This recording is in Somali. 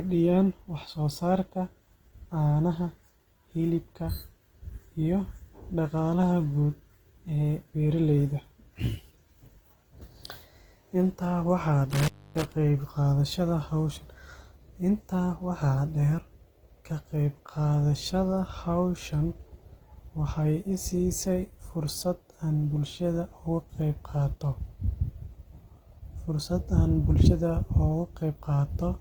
koraan. Intaa waxaa dheer, talaalka ayaa ka hortaga in cuduradaasi faafaan bulshada dhexdeeda, sidaas darteed waxay ka caawisaa in bulsho caafimaad qabta la dhiso. Waxaan dareemayaa masuuliyad weyn oo ah in aan ka qayb qaato hawshan, si aan u caawiyo bulshada iyo mustaqbalka carruurteena. Wacyigelinta bulshada iyo fahamka muhiimadda talaalka ayaa sidoo kale muhiim u ah, si qof walba uu u fahmo faa’iidada tallaalka. Ugu dambeyn, ka qayb qaadashada hawshan waa talaabo wanaagsan oo lagu